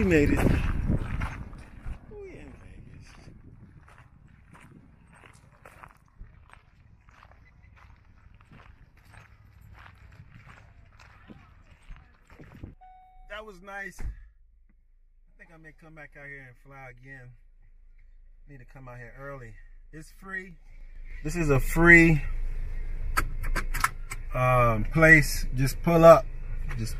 made it. We in Vegas. That was nice. I think I may come back out here and fly again. Need to come out here early. It's free. This is a free um, place. Just pull up. Just